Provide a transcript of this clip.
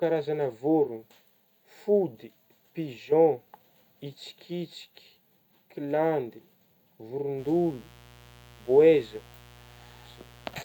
Karazagna vôrona: fody ,pigeon, hitsikitsika, kilandy vorondolo, boeza, izay